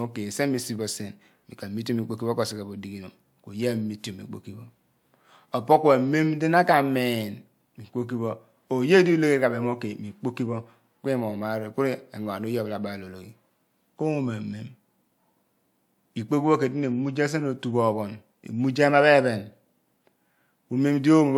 oke sien me si bo sien mi ka mitiom ikpoki pho ko sighe bo odighinum oye amitiom ikpoki opo ku amen di na ka miin ikpoki pho oye di ulegheri ka bem oke mi ikpo pho ku imoogh maaro ku regno ghan oye ophalabal ologhi ko-omo amem ikpho ke tue ni emuza sien oto pho phon emuza ama pho ephen ku memdi omo pho